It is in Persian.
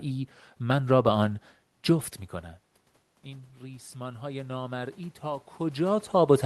من را به آن جفت می کند این ریسمانهای نامرئی تا کجا تاب و